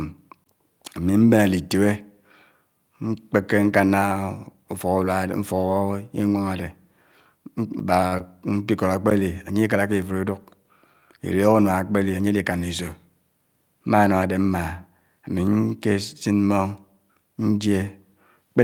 ámi mbèn áutibè mkpèkè, nkánná ufòk ubuá ádè, ufòk inwàng ádè bàk mkp'ikòt ákpé di, ányè ikárákè ifudò iduk, idiòk unàm ákpè di, ányè di káná isò, má nàm ádè mmà ámi nkè sin mmóng njiè kpèdè